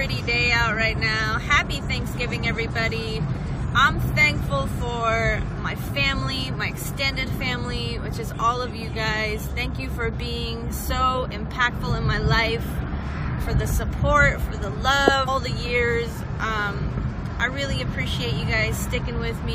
pretty day out right now. Happy Thanksgiving, everybody. I'm thankful for my family, my extended family, which is all of you guys. Thank you for being so impactful in my life, for the support, for the love, all the years. Um, I really appreciate you guys sticking with